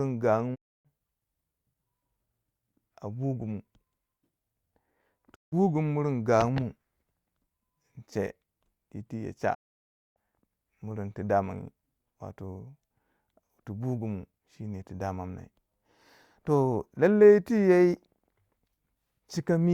gangumu a bugamu tubugumu mirin gangumu in che ti te ye cha murungu ti damanyi toh tu bugu mu shineh ti daman ne toh lailai tiye chika